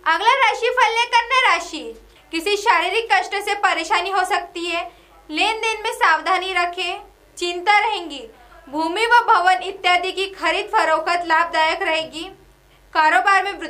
अगला राशि फल कन्या राशि किसी शारीरिक कष्ट से परेशानी हो सकती है लेन देन में सावधानी रखें चिंता रहेंगी भूमि व भवन इत्यादि की खरीद फरोख्त लाभदायक रहेगी कारोबार में